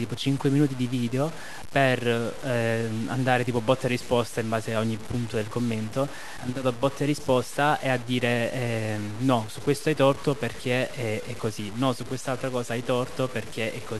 tipo 5 minuti di video per ehm, andare tipo botta e risposta in base a ogni punto del commento. È andato a botta e risposta e a dire ehm, no, su questo hai torto perché è, è così, no, su quest'altra cosa hai torto perché è